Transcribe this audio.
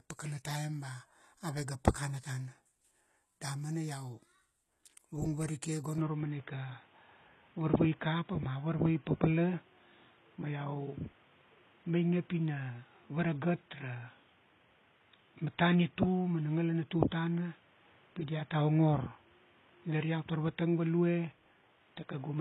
pakana time ba ave ga pakana tana. Damana iau vung varike gono ra mana ika varveai kapa ma varveai papala ma iau mainge pi na varagat ra matanitu, mana ngala na tutana pi dia ta ongor, na ari iau tar vatang value ta kaugu